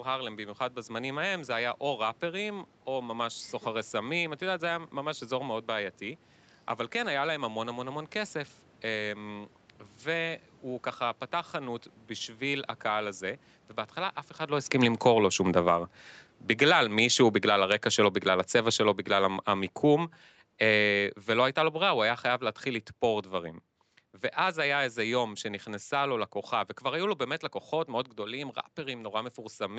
הרלם, במיוחד בזמנים ההם, זה היה או ראפרים, או ממש סוחרי סמים, את יודעת, זה היה ממש אזור מאוד בעייתי, אבל כן, היה להם המון המון המון כסף. אמ, והוא ככה פתח חנות בשביל הקהל הזה, ובהתחלה אף אחד לא הסכים למכור לו שום דבר. בגלל מישהו, בגלל הרקע שלו, בגלל הצבע שלו, בגלל המיקום, אה, ולא הייתה לו ברירה, הוא היה חייב להתחיל לתפור דברים. ואז היה איזה יום שנכנסה לו לקוחה, וכבר היו לו באמת לקוחות מאוד גדולים, ראפרים נורא מפורסמים,